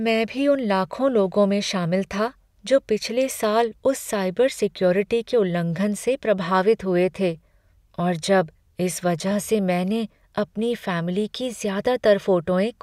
मैं भी उन लाखों लोगों में शामिल था जो पिछले साल उस साइबर सिक्योरिटी के उल्लंघन से प्रभावित हुए थे और जब इस वजह से मैंने अपनी फैमिली की ज़्यादातर फोटों